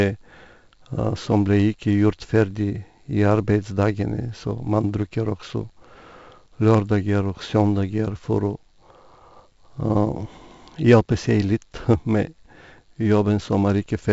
som ble ikke gjort ferdig i arbeidsdagene, så man bruker også lørdager og søndager for å hjelpe seg litt med jobben som er ikke